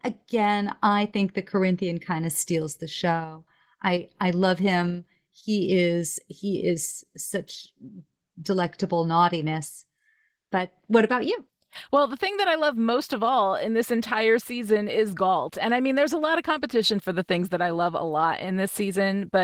again, I think the Corinthian kind of steals the show. I I love him. He is he is such delectable naughtiness. But what about you? Well, the thing that I love most of all in this entire season is Gault. And I mean, there's a lot of competition for the things that I love a lot in this season. But